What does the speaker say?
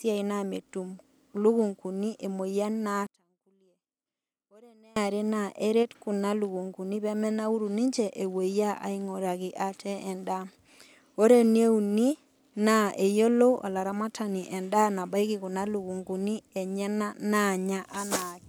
naa metum ilukunkuni emoyian naata nkulie , ore eneare eret kuna lukunkuni pemenauru ninche epuoyia epuo ainguraki ate endaa , ore eneuni naa eyiolo olaramatani endaa nabaiki kuna lukunkuni enyenak nanya anaake